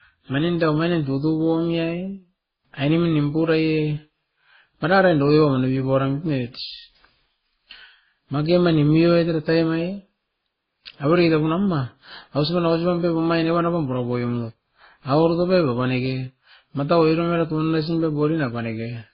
manindao, manin tutu buomeai ainemin nimpurai mararan doiro mani oiran ne. Magea mani meue tera taim aie avere dekunaima ausi pam ausi pam tego omain neko nauan pura poit nomi ne, awa koko pebo panike matau oiram era tua nam oisan te boirinda panike.